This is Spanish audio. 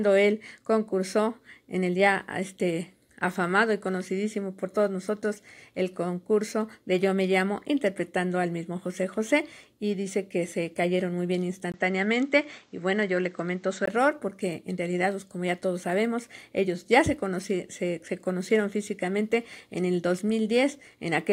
él concursó en el día... este afamado y conocidísimo por todos nosotros el concurso de Yo me llamo, interpretando al mismo José José, y dice que se cayeron muy bien instantáneamente, y bueno, yo le comento su error, porque en realidad, pues, como ya todos sabemos, ellos ya se, se, conocieron físicamente en el 2010, en aquel